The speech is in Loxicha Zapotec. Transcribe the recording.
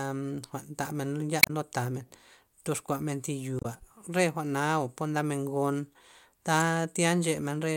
jwa'n tamen ya lo tamen, toxkuamen thi yoba re jwa'na o po ndamen gon ta tya nchemena re